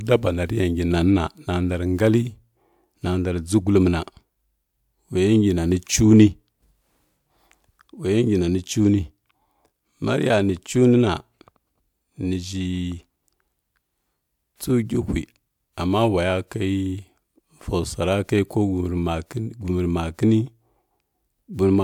dabo na rə ya ngi nani na ndarə ngadli na ndarə dʒəgulmə na wa yə ngi nani cuni ma rəya ni cuni na nə ʒhi tsəu gihui amma waya kai po swa ra kai ko guməni makəni gunəri wakəni guknəni ma